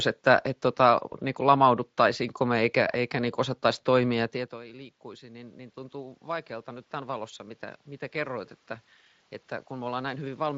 että et tota, niin kuin lamauduttaisiinko me eikä, eikä niin osattaisi toimia ja tieto ei liikkuisi, niin, niin tuntuu vaikealta nyt tämän valossa, mitä, mitä kerroit, että, että kun me ollaan näin hyvin